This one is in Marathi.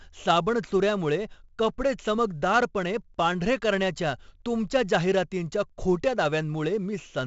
साबणचुऱ्यामुळे कपडे चमकदारपणे पांढरे करण्याच्या तुमच्या जाहिरातींच्या खोट्या दाव्यांमुळे मी